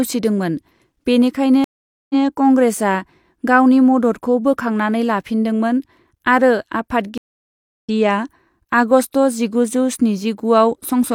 नेवसिदोंमोन, बेनिखायनो कंग्रेसआ गावनि मददखौ बोखांनानै लाफिन्दोंमोन आरो आफादगिरि रेड्डीआ आगस्त जिगुजौ स्निजिगुआव